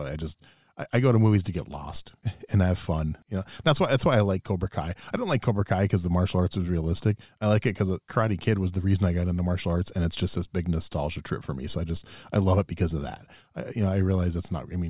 I just I, I, go to movies to get lost and have fun. You know, that's why that's why I like Cobra Kai. I don't like Cobra Kai because the martial arts was realistic. I like it because uh, Karate Kid was the reason I got into martial arts, and it's just this big nostalgia trip for me. So I just I love it because of that. I, you know, I realize it's not. I